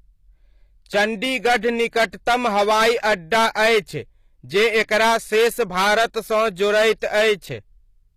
चण्डीगढ़ निकटतम हवाइअड्डा अछि जे एकरा शेष भारतसँ जोड़ैत अछि।